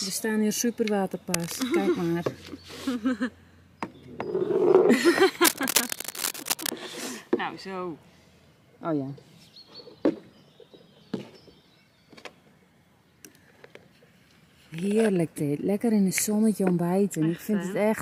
Er staan hier super waterpas. Kijk maar. nou, zo. Oh ja. Heerlijk dit. Lekker in de zonnetje ontbijten. ik vind het echt,